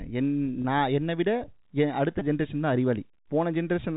என் நான் என்னை விட என் அடுத்த ஜென்ரேஷன் தான் அறிவாளி போன ஜென்ரேஷனில்